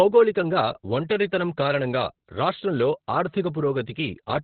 భౌగోళికంగా ఒంటరితనం కారణంగా, రాష్ట్రంలో ఆర్థిక పురోగతికి